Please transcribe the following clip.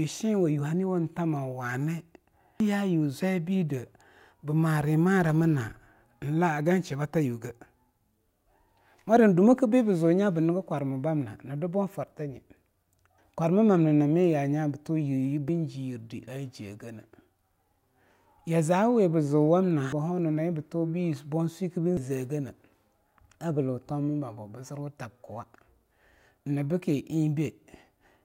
Hani yuwo tama wani yayu zwai bida bu ma timara muna, hagan shiba tayugee in dumokea biba zu bu nigi kwarka bamna ni du boofarta nyi kwarma mamna nyina mi batu ben ji yibdi ha jee gha-ya zawiwe ba zu wamna nyina ih butu boo sweeka bin daha ga a zegana abu toma mabu bi zir tamkuwa, nyina bukum ihbe